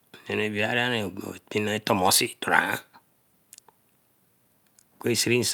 onee eh weeriye obinoo thomasee doan. OKun sirin